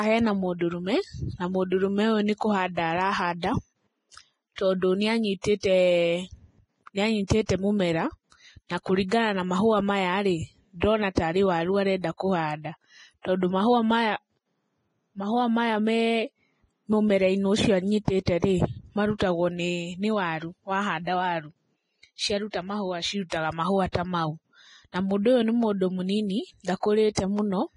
hena mũndũrũme na mũndũrũme ũyũ nĩ kũhanda arahanda, tondũ nĩ anyitĩte, nĩ anyitĩte mũmera na kũringana na mahũa maya-rĩ, ndĩrona ta rĩ waru arenda kũhanda, tondũ mahũa maya me mũmera-inĩ ũcio anyitĩte-rĩ marutagwo nĩ waru. Wahanda waru ciaruta mahũa cirutaga ta mau. Na mũndũ ũyũ nĩ mũnini ndakũrĩte mũno